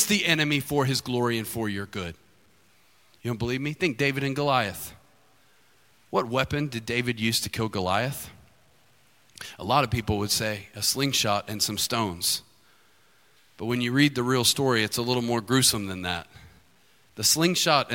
the enemy for his glory and for your good. You don't believe me? Think David and Goliath. What weapon did David use to kill Goliath? A lot of people would say a slingshot and some stones. But when you read the real story, it's a little more gruesome than that. The slingshot